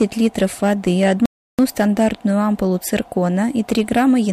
литров воды, одну стандартную ампулу циркона и 3 грамма